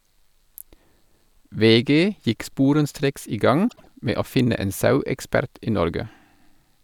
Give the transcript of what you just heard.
VG gikk sporenstreks i gang med å finne en sauekspert i Norge.